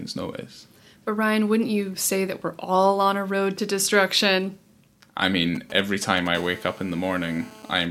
notice. But Ryan, wouldn't you say that we're all on a road to destruction? I mean, every time I wake up in the morning, I am